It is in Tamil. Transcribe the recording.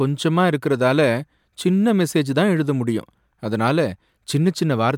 கொஞ்சமா இருக்குறதால, சின்ன மெசேஜ்தான் எழுத முடியும். அதனால சின்ன சின்ன